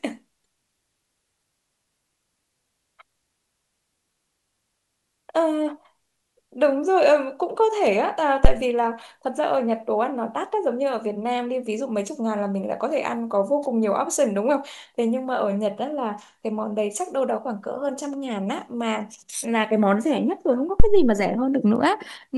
Ờ, Đúng rồi, ờ, cũng có thể á, à, tại vì là thật ra ở Nhật đồ ăn nó đắt á, giống như ở Việt Nam đi, ví dụ mấy chục ngàn là mình đã có thể ăn có vô cùng nhiều option đúng không? Thế nhưng mà ở Nhật đó là cái món đấy chắc đâu đó khoảng cỡ hơn trăm ngàn á, mà là cái món rẻ nhất rồi, không có cái gì mà rẻ hơn được nữa.